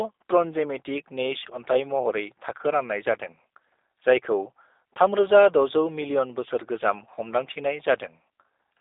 ट्रनडजेमेटिक नेइस अन्थाइ महरै थाखो रान्नाय जादों, जायखौ 3,600 मिलियन बोसोर गोजाम हमदांथिनाय जादों ,